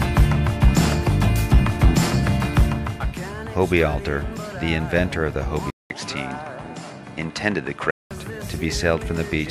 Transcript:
Hobie Alter, the inventor of the Hobie 16, intended the craft to be sailed from the beach